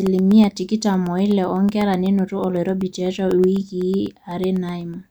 asilimia tikitam oile oonkera nenoto oloirobi tiatua iwikii are naaima